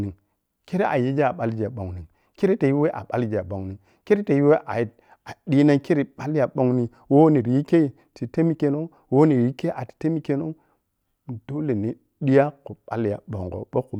khere a’yi’m a ɓalgi ya bongni’m, khere a’yi’m a ɓalgi ya ɓongo kere a’yiweh a’balgi ya ɓong’m khere a’yiweh a’yi khere balli ya bong’m who niryi kei ti taimikano, woh niryi kel a’ti taimikeno’m, dole ne diiya khu ɓalli ya ɓongho bou khu